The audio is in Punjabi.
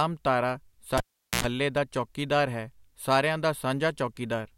ਰਾਮ ਤਾਰਾ ਮੁਹੱਲੇ ਦਾ ਚੌਕੀਦਾਰ ਹੈ, ਸਾਰਿਆਂ ਦਾ ਸਾਂਝਾ ਚੌਕੀਦਾਰ.